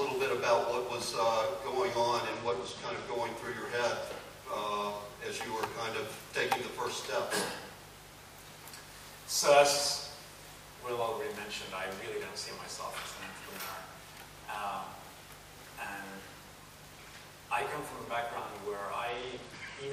little bit about what was uh, going on and what was kind of going through your head uh, as you were kind of taking the first step? So as Will already mentioned, I really don't see myself as an entrepreneur. Um, and I come from a background where I, even